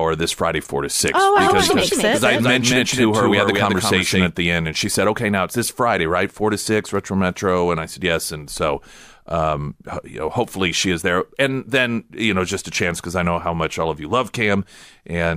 Hour this Friday, four to six. Oh, I because, hope she makes it. Because I mentioned it to her. We had the conversation at the end, and she said, "Okay, now it's this Friday, right? Four to six, Retro Metro." And I said, "Yes." And so um, you know, hopefully she is there. And then you know, just a chance because I know how much all of you love Cam and